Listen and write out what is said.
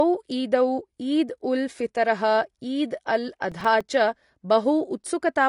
ईदौ ईद उल फितरः, ईद अल अधा च बहु